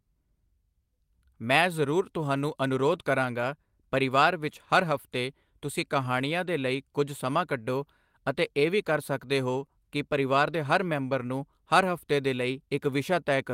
ਮੈਂ ਜ਼ਰੂਰ ਤੁਹਾਨੂੰ ਅਨੁਰੋਧ ਕਰਾਂਗਾ, ਪਰਿਵਾਰ ਵਿੱਚ ਹਰ ਹਫ਼ਤੇ ਤੁਸੀਂ ਕਹਾਣੀਆਂ ਦੇ ਲਈ ਕੁਝ ਸਮਾਂ ਕੱਢੋ ਅਤੇ ਇਹ ਵੀ ਕਰ ਸਕਦੇ ਹੋ ਕਿ ਪਰਿਵਾਰ ਦੇ ਹਰ ਮੈਂਬਰ ਨੂੰ, ਹਰ ਹਫ਼ਤੇ ਦੇ ਲਈ ਇੱਕ ਵਿਸ਼ਾ ਤੈਅ